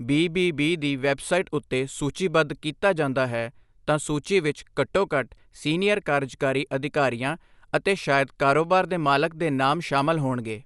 B. B. B. ਦੀ website ਉੱਤੇ ਸੂਚੀਬੱਧ ਕੀਤਾ ਜਾਂਦਾ ਹੈ, ਤਾਂ ਸੂਚੀ ਵਿੱਚ ਘੱਟੋ ਘੱਟ ਸੀਨੀਅਰ ਕਾਰਜਕਾਰੀ ਅਧਿਕਾਰੀਆਂ ਅਤੇ ਸ਼ਾਇਦ ਕਾਰੋਬਾਰ ਦੇ ਮਾਲਕ ਦੇ ਨਾਮ ਸ਼ਾਮਲ ਹੋਣਗੇ।